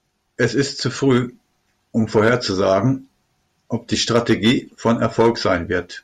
Es ist zu früh, um vorherzusagen, ob die Strategie von Erfolg sein wird.